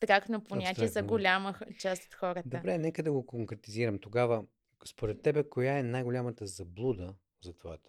абстрактно понятие абстрактно. за голяма част от хората. Добре, нека да го конкретизирам. Тогава, според тебе, коя е най-голямата заблуда за твоята